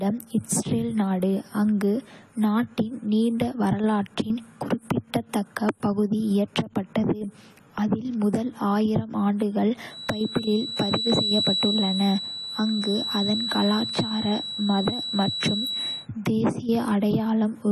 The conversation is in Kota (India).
இஸ்ரேல் நாடு. அங்கு, நாட்டின் நீண்ட வரலாற்றின் குறிப்பிடத்தக்க பகுதி இயற்றப்பட்டது, அதில் முதல் ஆயிரம் ஆண்டுகள் பைபிளில் பதிவு செய்யப்பட்டுள்ளன; அங்கு, அதன் கலாச்சார, மத மற்றும் தேசிய அடையாளம்